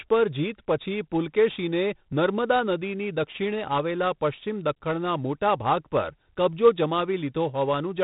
પર જીત પછી પુલકેશીને નર્મદા નદીની દક્ષિણે આવેલા પશ્ચિમ દખ્ખણના મોટા ભાગ પર કબજો જમાવી લીધો હોવાનું